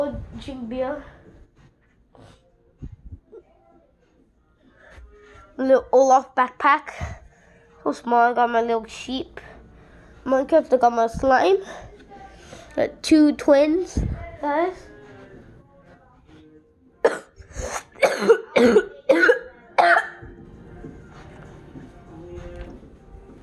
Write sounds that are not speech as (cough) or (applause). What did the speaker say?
or drink beer. little Olaf backpack. So small, I got my little sheep. Minecraft, I got my slime. Got two twins, guys. (coughs)